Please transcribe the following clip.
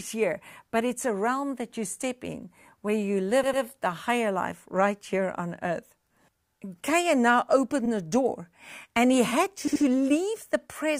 is here, but it's a realm that you step in where you live the higher life right here on earth. Cain now opened the door and he had to leave the presence